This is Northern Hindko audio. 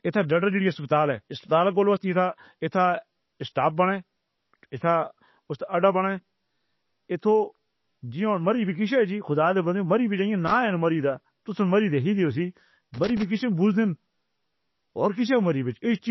اک ڈاکٹر جی ہسپتال ہے۔ ہسپتال کولواتی دا ایتھے سٹاف بنے ہے اسے اڈہ بنے ہو۔ جیون میری وی کسے نے جی خدا بن گئی۔ مری وی چاہیے نہ مریدہ۔ تس مری دیکھی سی۔ اسی باری وچ کس بوژ دن اور کسے نے مری بجٹ ایس